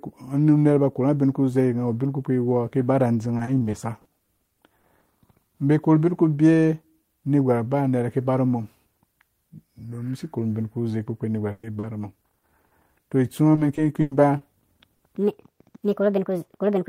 nerwoo kai bara dzingha ba mesa bai korhu ubin ku bewe negwar ba nera ki baru umum domin mum isi korhu mum ubinku itsuwa mum ki ku ba mum korhu ubin ku